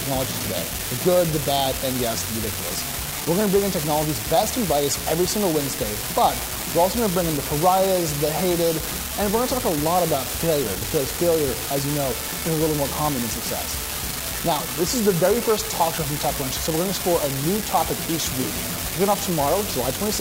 technology today the good, the bad, and yes, the ridiculous. We're going to bring in technology's best and brightest every single Wednesday, but we're also going to bring in the pariahs, the hated, and we're going to talk a lot about failure because failure, as you know, is a little more common than success. Now, this is the very first talk show from TechCrunch, so we're going to explore a new topic each week. Kicking off tomorrow, July 22nd,